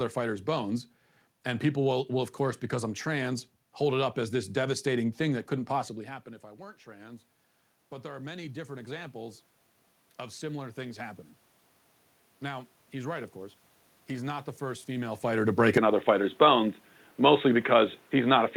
fighter's bones. And people will, will, of course, because I'm trans, hold it up as this devastating thing that couldn't possibly happen if I weren't trans. But there are many different examples of similar things happening. Now, he's right, of course. He's not the first female fighter to break another fighter's bones, mostly because he's not a female